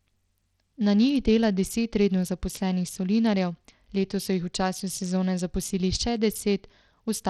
Na njih dela deset redno zaposlenih solinarjev, letos so jih v času sezone zaposlili še deset,